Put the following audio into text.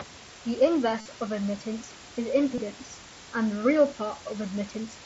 The inverse of admittance is impedance, and the real part of admittance